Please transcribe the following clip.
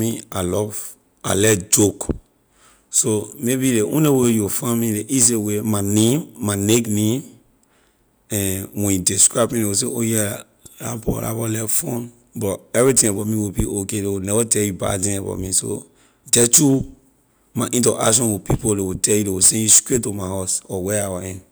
me I love I like joke so maybe ley only way you will find me ley easy way my name my nickname and when you describe me ley will say oh yeah la boy la boy like fun but everything about me will be okay ley will never tell you bad thing about me so jeh through my interaction with people ley will tell you ley will send straight to my house or where I wor am.